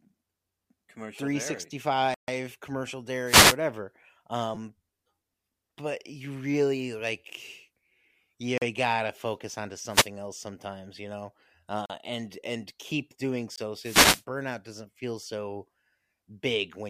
commercial 365 dairy. commercial dairy or whatever. Um, but you really like you gotta focus onto something else sometimes, you know, uh, and and keep doing so so that burnout doesn't feel so big when